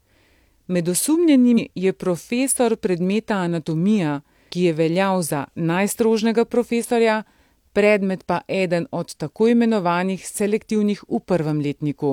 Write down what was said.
Med osumljenimi je profesor predmeta anatomija, ki je veljal za najstrožjega profesorja, predmet pa eden od tako imenovanih selektivnih v prvem letniku.